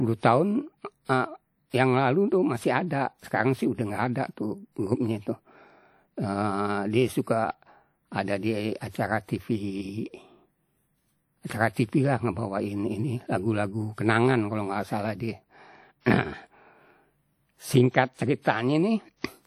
tahun yang lalu tu masih ada, sekarang sih udah nggak ada tu grupnye tuh. die suka ada di acara tv. Acara tv lah ngebawain ini lagu-lagu kenangan kalau nggak salah die, singkat ceritanye nih